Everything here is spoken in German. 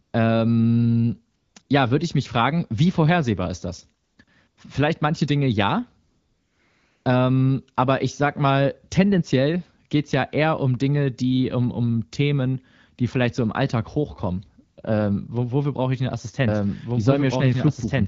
ähm, ja, würde ich mich fragen, wie vorhersehbar ist das? Vielleicht manche Dinge ja, ähm, aber ich sag mal, tendenziell geht es ja eher um Dinge, die, um, um Themen, die vielleicht so im Alltag hochkommen. Ähm, wofür brauche ich eine Assistenz? Die soll mir schnell einen Flug buchen.